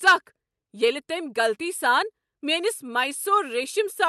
ژکھ ییٚلہ تٔمۍ غلطی سان میٲنس میسور ریشم ساڑِ